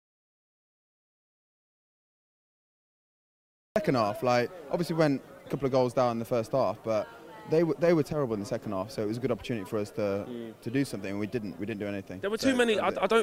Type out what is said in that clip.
second half. Like, obviously went a couple of goals down in the first half, but they were they were terrible in the second half, so it was a good opportunity for us to mm. to do something. We didn't we didn't do anything. There were so too many. I, I, don't